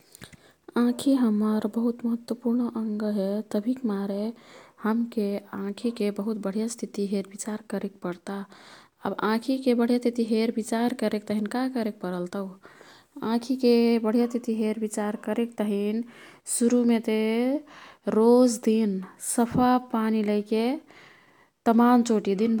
आँखी हम्मर महत्वपूर्ण अंग हे। तभिक मारे हमके आँखीके बहुत बढियस् तिती हेरविचार करेक् पर्ता। अब आँखीके बढियतिती हेरविचार करेक् तहिन का करेक् परल तौ। आँखीके बढियातिती हेरविचार करेक तहिन सुरुमेते रोजदिन सफा पानी लैके तमान चोटी दिन